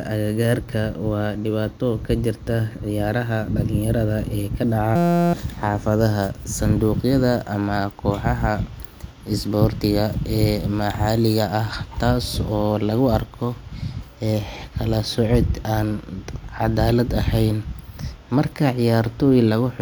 agagaarka waa dhibaato ka jirta ciyaaraha dhalinyarada ee ka dhaca xaafadaha, dugsiyada ama kooxaha isboortiga ee maxalliga ah, taas oo lagu arko eex iyo kala soocid aan cadaalad ahayn. Marka ciyaartoy lagu